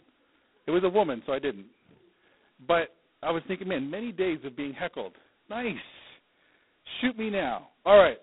It was a woman, so I didn't. But I was thinking, man, many days of being heckled. Nice. Shoot me now. All right.